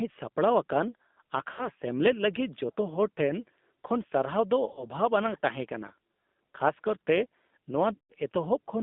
ᱥᱟᱯᱲᱟᱣ ᱟᱠᱟᱱ ᱟᱠᱷᱲᱟ ᱥᱮᱢᱞᱮᱫ ᱞᱟᱹᱜᱤᱫ ᱡᱚᱛᱚ ᱦᱚᱲ ᱴᱷᱮᱱ ᱠᱷᱚᱱ ᱥᱟᱨᱦᱟᱣ ᱫᱚ ᱚᱵᱷᱟᱵᱽ ᱟᱱᱟᱜ ᱛᱟᱦᱮᱸ ᱠᱟᱱᱟ, ᱠᱷᱟᱥ ᱠᱟᱨᱛᱮ ᱱᱚᱶᱟ ᱮᱛᱚᱦᱚᱵ ᱠᱷᱚᱱ